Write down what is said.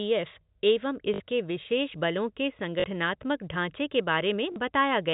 F एवं इसके विशेष बलों के संगठनात्मक ढांचे के बारे में बताया